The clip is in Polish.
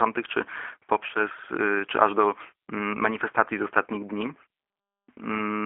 czy poprzez, czy aż do mm, manifestacji z ostatnich dni